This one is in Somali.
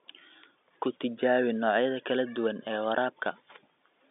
Ku tijaabi noocyada kala duwan ee waraabka.